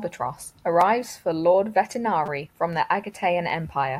albatross, arrives for Lord Vetinari from the Agatean Empire.